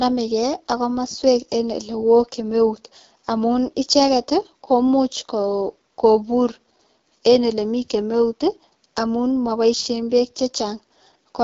konamekei ak komaswek neo kemeut amun icheket komuch kopuur eng olemi kemeut amun maboishen beek chechang.